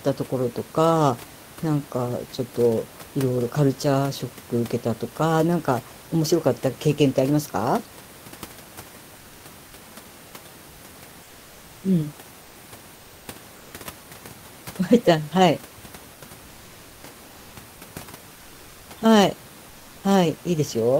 たところとかなんかちょっといろいろカルチャーショック受けたとかなんか面白かった経験ってありますかうん。まいたん、はい。はい。はい。いいですよ。